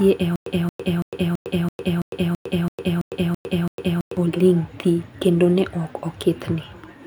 e oling` thi kendo ne ok okithni.